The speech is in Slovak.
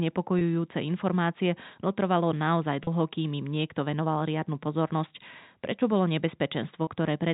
znepokojujúce informácie, no trvalo naozaj dlho, kým im niekto venoval riadnu pozornosť. Prečo bolo nebezpečenstvo, ktoré